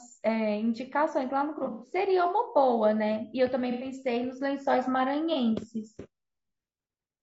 é, indicações lá no grupo. Seria uma boa, né? E eu também pensei nos lençóis maranhenses.